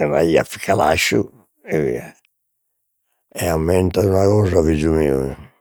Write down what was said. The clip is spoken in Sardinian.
nd'aiat, fit calasciu e via, e ammentad'una cosa fizu meu,